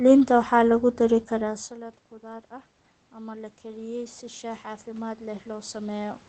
Liinta waxaa lagu dari karaa salad khudaar ah ama la kariyey si shaah caafimaad leh loo sameeyo.